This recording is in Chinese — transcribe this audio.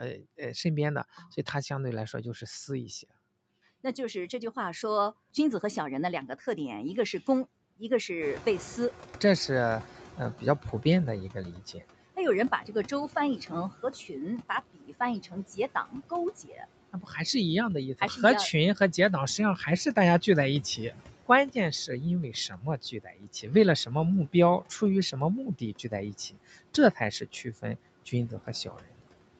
呃呃身边的，所以它相对来说就是私一些。那就是这句话说，君子和小人的两个特点，一个是公，一个是为私。这是呃比较普遍的一个理解。还有人把这个“周”翻译成合群，把“比”翻译成结党勾结。那不还是一样的意思？合群和结党，实际上还是大家聚在一起。关键是因为什么聚在一起？为了什么目标？出于什么目的聚在一起？这才是区分君子和小人的。